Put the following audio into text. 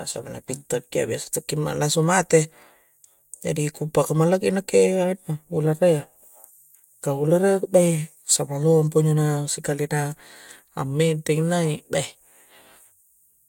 samang na pittoki ya, biasa tongki ma' nasu' mate' jadi kupakka' mallaki nakke anu ulara ya kah ularaya beh sama loang punyana, sikalina ammenteng' nai' beh